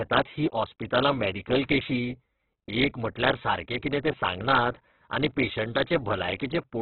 घेतात हीं ऑस्पितालां मॅडिकल केशी? एक म्हटल्यार सारकें कितें तें सांगनात, आनी पेशंटाचे भलायकेचें